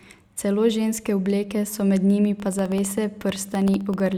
Celo ženske obleke so med njimi pa zavese, prstani,